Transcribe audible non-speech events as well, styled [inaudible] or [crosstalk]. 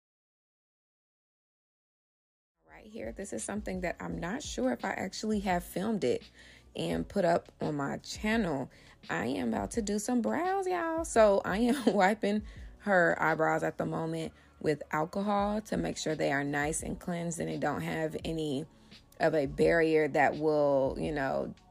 Now, right here, this is something that I'm not sure if I actually have filmed it and put up on my channel. I am about to do some brows, y'all. So I am [laughs] wiping her eyebrows at the moment with alcohol to make sure they are nice and cleansed and they don't have any of a barrier that will, you know,